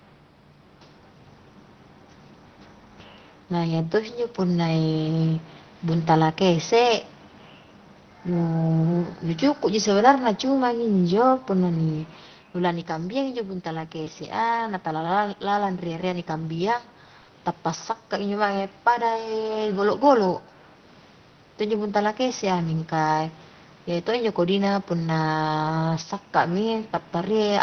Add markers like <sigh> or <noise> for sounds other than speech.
na iya to injo punna <hesitation> buntala kese' nu jukuji sebenarna cuman injo punna ni kambiang injo buntala kesea, na tala lalang ri erea ri kambiang, tappa sakka injo mange pada <hesitation> golo-golo, to' injo buntala kese' a, mingka iya to' injo kodina punna sakkami tappa rie